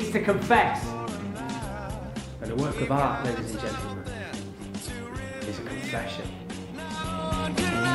to confess. And a work of art, ladies and gentlemen, is a confession